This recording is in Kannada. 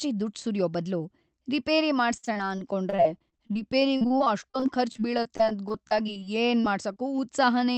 ದುಡ್ಡ್‌ ಸುರ್ಯೋ ಬದ್ಲು ರಿಪೇರಿ ಮಾಡ್ಸಣ ಅನ್ಕೊಂಡ್ರೆ ರಿಪೇರಿಗೂ ಅಷ್ಟೊಂದ್‌ ಖರ್ಚ್‌ ಬೀಳತ್ತೆ ಅಂತ್‌ ಗೊತ್ತಾಗಿ ಏನ್‌ ಮಾಡ್ಸಕ್ಕೂ ಉತ್ಸಾಹನೇ